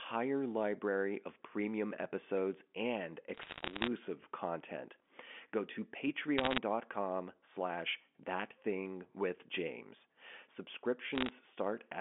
entire library of premium episodes and exclusive content. Go to patreon.com slash that thing with James. Subscriptions start